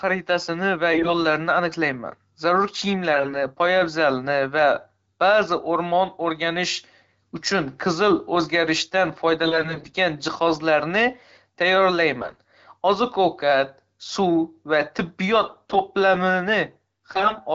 xaritasini va yo'llarni aniqlayman. Zarur kiyimlarni, poyabzalni va ba'zi o'rmonni o'rganish uchun qizil o'zgarishdan foydalanadigan jihozlarni tayyorlayman. Oziq-ovqat, suv va tibbiyot to'plamini ham